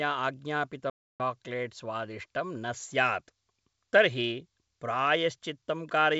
आज्ञापितं chocolate स्वादिष्टं न स्यात्, तर्हि प्रायश्चित्तं